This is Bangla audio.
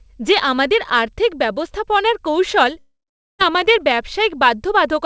যে আমাদের আর্থিক ব্যবস্থাপনার কৌশল আমাদের ব্যবসায়িক বাধ্যবাধকতা